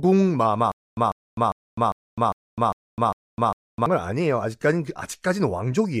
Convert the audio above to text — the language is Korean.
서궁마마. 건 아니에요. 아직까지는 그 아직까지는 왕족이에요.